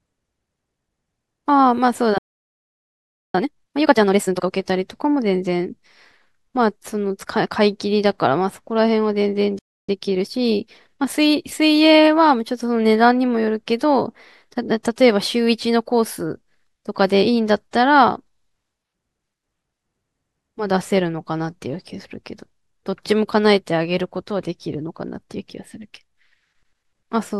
ああ、まあそうだね。まあ、ゆかちゃんのレッスンとか受けたりとかも全然、まあその使い、買い切りだから、まあそこら辺は全然できるし、まあ水、水泳はちょっとその値段にもよるけど、た、例えば週一のコースとかでいいんだったら、まあ出せるのかなっていう気がするけど、どっちも叶えてあげることはできるのかなっていう気がするけど。まあそ